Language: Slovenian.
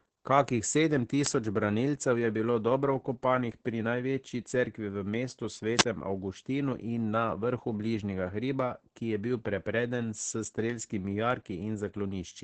Kakih sedem tisoč branilcev je bilo dobro vkopanih pri največji cerkvi v mestu, svetem Avguštinu, in na vrhu bližnjega hriba, ki je bil prepreden s strelskimi jarki in zaklonišči.